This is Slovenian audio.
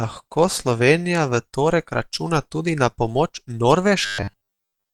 lahko Slovenija v torek računa tudi na pomoč Norveške?